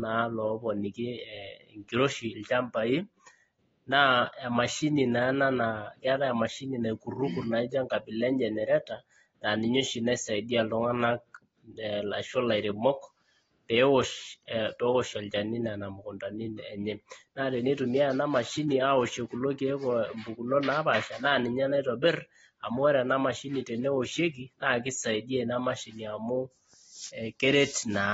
ilooponiki enkiroshi ilchambai naa emashini naa ena naa naaijio enkabila enye engenereta naaninye oshi naidia iltung'anak peeowosho olchani naa teneitumiyai ena mashini aaaoshie kulo. kiek impukunot naapasha naa ninye naitobir amu ore ena mashini teneoshieki naaa keisaidia ina mashini amu keret naaa